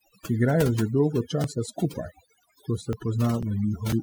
Igrajo že dolgo časa skupaj, to se pozna v njihovi